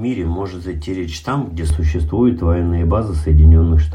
мире может идти речь там, где существуют военные базы Соединенных Штатов?